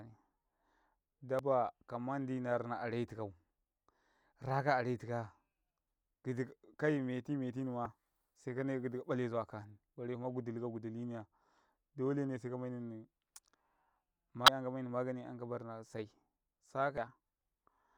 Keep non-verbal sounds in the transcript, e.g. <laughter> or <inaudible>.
dabba kamandi na rina aria tikau raka araitikaya ɡiɗi kai meti metinima ɡiɗi kaნale zawa aka hni bare hma ɡuɗilika ɡuɗuliniya ɗolene se kamai neni <noise> sorun yan kamai hni sorum yam sai sakaiya